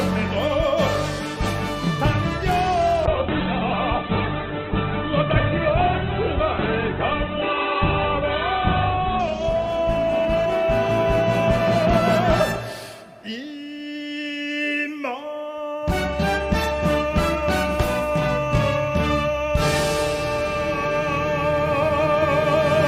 手